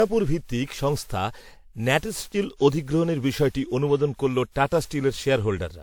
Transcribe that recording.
ভিত্তিক সংস্থা ন্যাটস্টিল অধিগ্রহণের বিষয়টি অনুমোদন করল টাটা স্টিলের শেয়ারহোল্ডাররা।